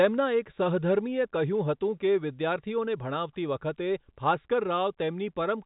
તેમના એક સહધર્મીએ કહ્યું હતું કે વિદ્યાર્થીઓને ભણાવતી વખતે ભાસ્કરરાવ તેમની પરમ